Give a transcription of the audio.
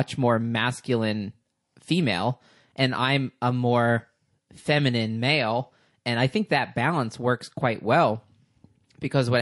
much more masculine female, and I'm a more feminine male. And I think that balance works quite well because what